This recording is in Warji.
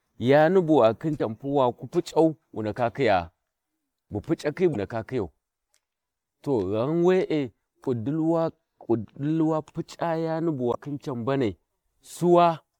yani bu wa Khin can pu waku puc’au wu ndaka Khiya, ba puc’akhi bu ndaka khiyau to ghau we’e ƙuddili wa pu’c’a yani bu wakhin can mbanai Suwa